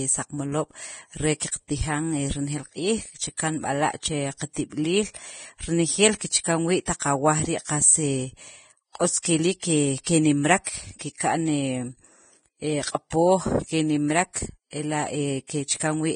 saqmaloob' re qaqtijan he renejeel q'iij kichakan b'ala' che qatib'iliil, renejeel kichakan wii' taq awaj rii', qas he q'os kiliik kenimrek, kika'n he q'apoj, kenimrek ela' kechakan wii'